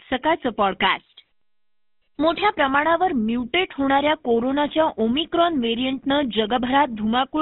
सकाळचं पॉडकास्ट मोठ्या प्रमाणावर म्युटेट होणाऱ्या कोरोनाच्या ओमिक्रॉन व्हेरियंटनं जगभरात धुमाकूळ